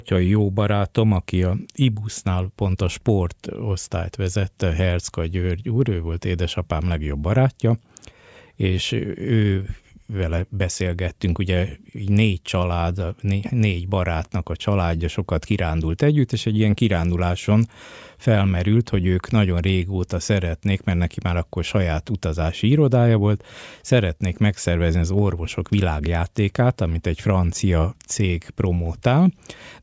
atyai jó barátom, aki a Ibusznál pont a sportosztályt vezette, Herzka György úr, ő volt édesapám legjobb barátja, és ő vele beszélgettünk, ugye négy család, négy barátnak a családja sokat kirándult együtt, és egy ilyen kiránduláson felmerült, hogy ők nagyon régóta szeretnék, mert neki már akkor saját utazási irodája volt, szeretnék megszervezni az orvosok világjátékát, amit egy francia cég promótál,